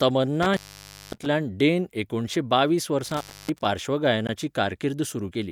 तमन्ना सिनेमांतल्यान डे न एकुणशे बावीस वर्सा पार्श्वगायनाची कारकीर्द सुरू केली.